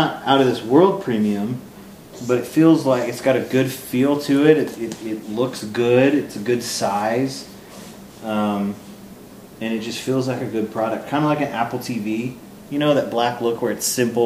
not out of this world premium, but it feels like it's got a good feel to it. It, it, it looks good. It's a good size. Um, and it just feels like a good product. Kind of like an Apple TV. You know, that black look where it's simple,